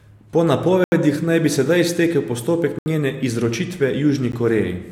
Po napovedih naj bi sedaj stekel postopek njene izročitve Južni Koreji.